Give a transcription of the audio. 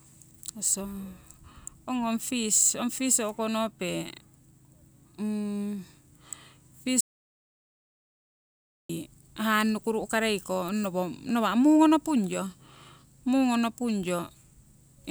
Oso ong ong fish o'konope fish yii hannuku ru'kareiko onnowo nawa' mungo nopunyo. Mungo nopunyo